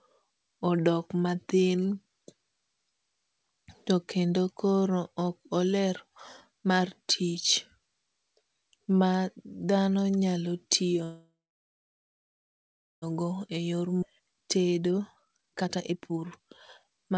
odok mathin. To kendo koro ok oler mar tich ma dhano nyalo tiyo go e yor tedo, kata e pur